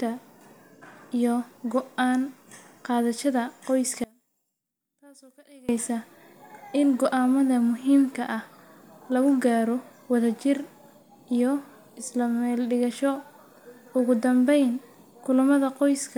iyo go’aan qaadashada qoyska, taasoo ka dhigaysa in go’aamada muhiimka ah lagu gaaro wadajir iyo isla meel dhigasho. Ugu dambeyn, kulamada qoyska